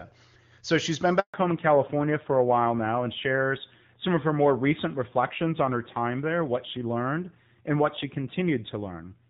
So she's been home in California for a while now and shares some of her more recent reflections on her time there, what she learned, and what she continued to learn.